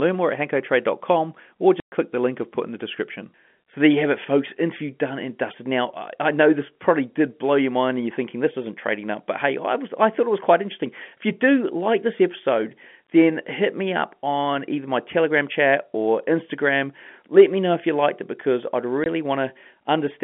learn more at hankotrade.com or just click the link I've put in the description. So there you have it, folks. Interview done and dusted. Now I, know this probably did blow your mind, and you're thinking this isn't trading up. But hey, I was I thought it was quite interesting. If you do like this episode, then hit me up on either my Telegram chat or Instagram. Let me know if you liked it because I'd really want to understand